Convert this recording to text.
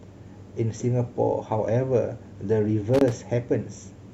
in Singapore however the reverse happens